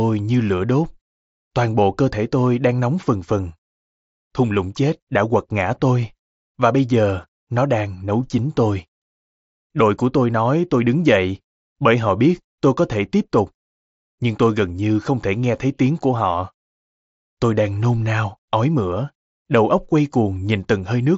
tôi như lửa đốt toàn bộ cơ thể tôi đang nóng phừng phừng thùng lũng chết đã quật ngã tôi và bây giờ nó đang nấu chín tôi đội của tôi nói tôi đứng dậy bởi họ biết tôi có thể tiếp tục nhưng tôi gần như không thể nghe thấy tiếng của họ tôi đang nôn nao ói mửa đầu óc quay cuồng nhìn từng hơi nước